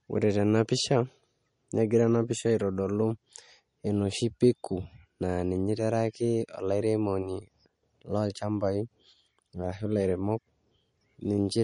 Ore tena pisha negira ena pisha aitodolu enoshi peku naa ninye iteraki olairemoni lolchambai arashu ilairemok ninche